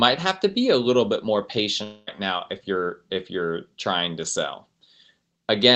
might have to be a little bit more patient now if you're if you're trying to sell again